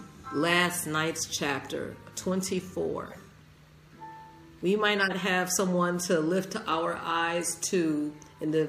last night's chapter 24. We might not have someone to lift our eyes to in the